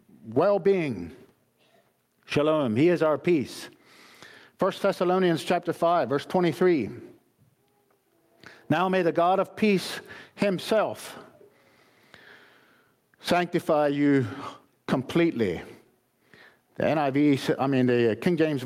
well being. Shalom. He is our peace. 1 Thessalonians chapter 5 verse 23 Now may the God of peace himself sanctify you completely. The NIV I mean the King James